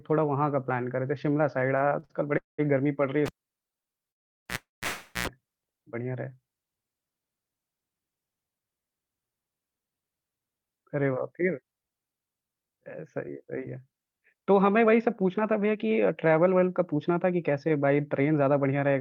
थोड़ा वहाँ का प्लान कर रहे थे शिमला साइड आजकल बड़ी गर्मी पड़ रही है बढ़िया रहे अरे वाह फिर ए, सही है सही है तो हमें वही सब पूछना था भैया कि ट्रैवल वेल का पूछना था कि कैसे बाई ट्रेन ज़्यादा बढ़िया रहेगा